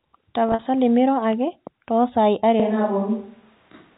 tapasali miro ake too saai are naapuonu